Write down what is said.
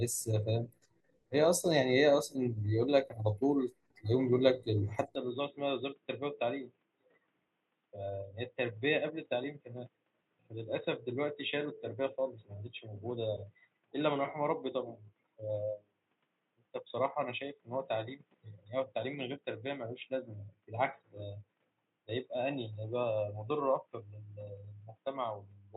لسه فاهم هي اصلا يعني هي اصلا بيقول لك على طول اليوم بيقول لك حتى الوزاره اسمها وزاره التربيه والتعليم يعني هي التربيه قبل التعليم كمان للأسف دلوقتي شالوا التربية خالص ما عادتش موجودة إلا من رحم ربي طبعا فأنت بصراحة أنا شايف إن هو تعليم يعني هو التعليم من غير تربية ملوش لازمة بالعكس ده ده يبقى أني ده يبقى مضر أكتر لل- للمجتمع وللوطن